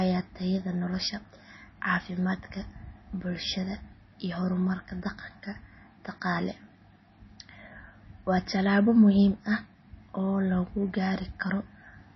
tayada nolosha, caafimaadka bulshada iyo horumarka dhaqan dhaqaale. Waa talaabo muhiim ah oo lagu gaari karo